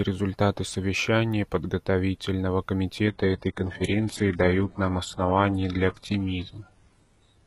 результаты совещания Подготовительного комитета этой Конференции дают нам основания для оптимизма.